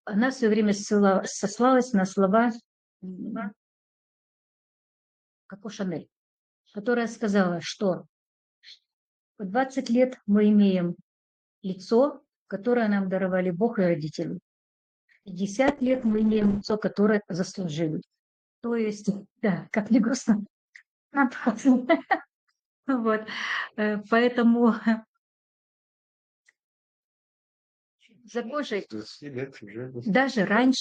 она все время ссыла, сослалась на слова Коко Шанель, которая сказала, что в 20 лет мы имеем лицо, которое нам даровали Бог и родители. В 50 лет мы имеем лицо, которое заслужили. То есть, да, как не грустно, напрасно. Вот, э, поэтому за кожей даже раньше,